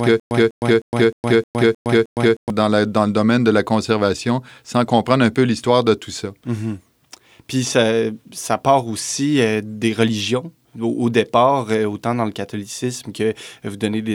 dans, le domaine de la conservation sans comprendre un peu l'histoire de tout ça. Mhm. Puis ça, ça part aussi euh, des religions. Au, départ, euh, autant dans le catholicisme que euh, vous donnez des